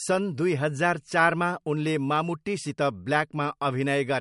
सन् दुई हजार चारमा, उनले मामुट्टीसित ब्ल्याकमा अभिनय गरे।